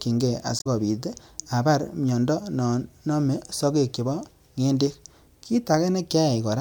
kimokchinkei asikobit ii abar miondo non nome sokek chebo ngendek, kiit ake ne kiayai kora,